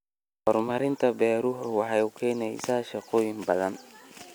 Horumarinta beeruhu waxay keenaysaa shaqooyin badan.